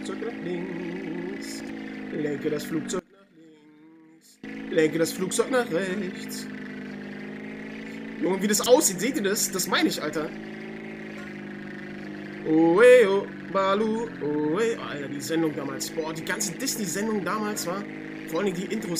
nach links. Lenke das Flugzeug nach links. Lenke das Flugzeug nach rechts. Junge, wie das aussieht, seht ihr das? Das meine ich, Alter. Oh, Oe, oh, Balu, Oh, Oh, Alter, die Sendung damals. Boah, die ganze Disney-Sendung damals war. Vor allem die Intros,